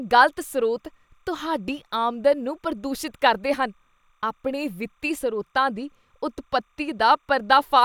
ਗਲਤ ਸਰੋਤ ਤੁਹਾਡੀ ਆਮਦਨ ਨੂੰ ਪ੍ਰਦੂਸ਼ਿਤ ਕਰਦੇ ਹਨ? ਆਪਣੇ ਵਿੱਤੀ ਸਰੋਤਾਂ ਦੀ ਉਤਪਤੀ ਦਾ ਪਰਦਾਫਾਸ਼